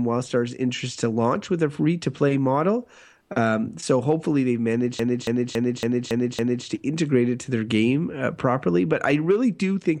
WildStar's interest to launch with a free to play model. Um, so hopefully they've managed to integrate it to their game uh, properly. But I really do think